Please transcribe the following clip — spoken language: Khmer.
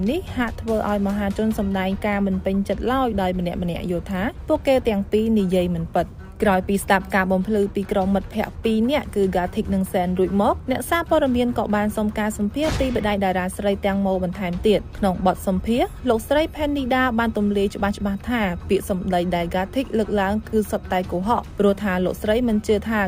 នេះហាក់ធ្វើឲ្យមហាជនសម្ដែងការមិនពេញចិត្តឡើយដោយម្នាក់ម្នាក់យល់ថាពួកគេទាំងពីរនិយាយមិនពិត។ក្រោយពីស្ដាប់ការបំភ្លឺពីក្រុមមិត្តភ័ក្តិ2នាក់គឺ Gathik និង Sen រួចមកអ្នកសារព័ត៌មានក៏បានសុំការសម្ភាសពីបដិតារាស្រីទាំងមូលបន្ថែមទៀតក្នុងបទសម្ភាសលោកស្រី Penida បានទម្លាយច្បាស់ច្បាស់ថាពាក្យសម្ដីដែល Gathik លើកឡើងគឺសុទ្ធតែកុហកព្រោះថាលោកស្រីមិនជឿថា